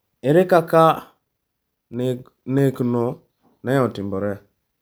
Ere kaka nekgo ne otimore?